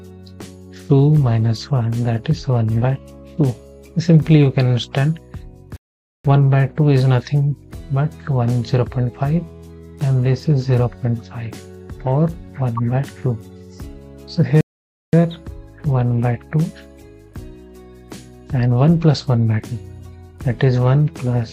2 minus 1 that is 1 by 2 simply you can understand 1 by 2 is nothing but 1 0.5 and this is 0.5 or 1 by 2 so here 1 by 2 and 1 plus 1 by 2 that is 1 plus